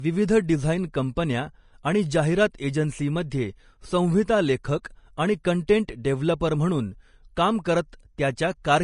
विविध डिझाईन कंपन्या आणि जाहिरात एजन्सीमध्ये संहिता लेखक आणि कंटेंट डेव्हलपर म्हणून काम करत त्याच्या